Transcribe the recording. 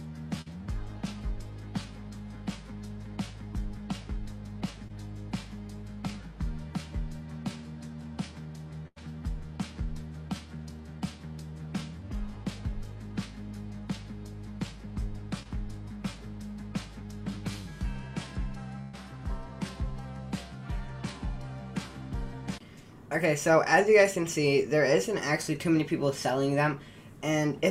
Okay, so as you guys can see, there isn't actually too many people selling them, and if